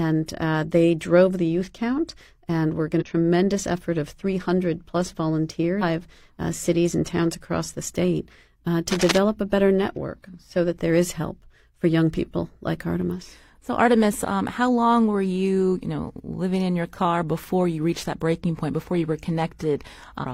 and uh, they drove the youth count and we're going tremendous effort of 300 plus volunteers uh, cities and towns across the state uh, to develop a better network so that there is help for young people like Artemis. So Artemis, um, how long were you, you know, living in your car before you reached that breaking point? Before you were connected nonprofit?